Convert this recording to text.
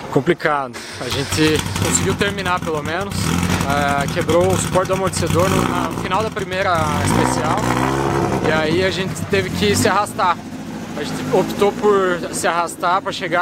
complicado. A gente conseguiu terminar pelo menos. É, quebrou o suporte do amortecedor no, no final da primeira especial. E aí a gente teve que se arrastar. A gente optou por se arrastar para chegar